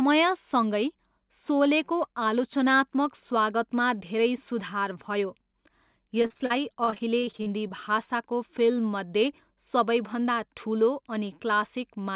समयसँगै, सोलेको आलोचनात्मक स्वागतमा धेरै सुधार भयो, यसलाई अहिले हिन्दी भाषाको फिल्ममध्ये सबैभन्दा ठुलो अनि क्लासिक